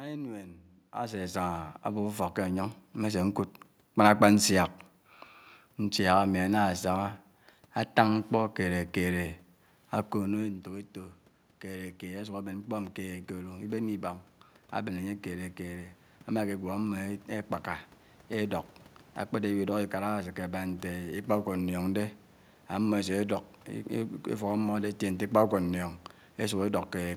inuèn ásè sángà ábub ufòk kè ányóng mmèsè nkud. kpán-ákpán nsiak. Nsiák ámi áná sángá àtàng mkpó kèdè-kèdè. akònò ntók étò. kèdè kèdè. asuk aben mkpó kèdè-kèdè o ibènnè ibá ò. ábèn ányè kèdè kèdè ámáké gwó ámmò ékpákà. édòk. ákpèdè èbi dòk ékàd asèkè bà ntè ikpà-ukòd nliòng dé ámmò èsè dòk. éfòk ámmò ádè átiè ntè ikpà-ukód nlìòng èsùk èdòk kèdè